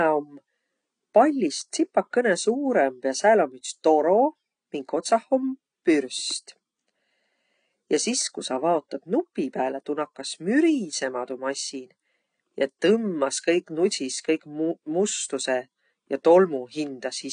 om pallist tsipakõnõ suurõmb ja sääl om üts toro, mink otsah om pürst. Ja sis, ku sa vaotat nupi pääle, tuu nakkas mürisemä tuu massin ja tõmmas kõik, nudsis kõik mu- mustusõ ja tolmu hindä